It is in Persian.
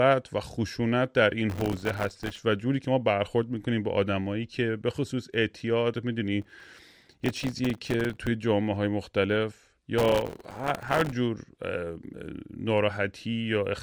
و خشونت در این حوزه هستش و جوری که ما برخورد میکنیم با آدمایی که به خصوص اعتیاد میدونی یه چیزیه که توی جامعه های مختلف یا هر جور ناراحتی یا